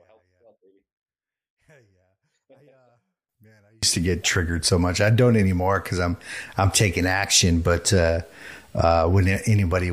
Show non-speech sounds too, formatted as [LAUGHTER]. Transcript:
yeah, help, yeah. help, baby. [LAUGHS] yeah, I, uh, [LAUGHS] man, I used to get triggered so much. I don't anymore because I'm I'm taking action. But uh, uh, when anybody